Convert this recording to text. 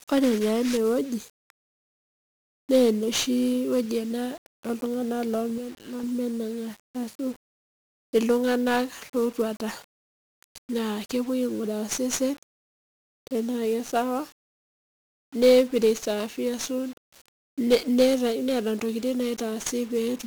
Ore taa eneweji naa enoshi weji ene oltunganak lemenenga ashu iltunganak ootuata. Naa kepuoi ainguraki osesen tenaa keisawa ,neeta ntokiting naaapiki pee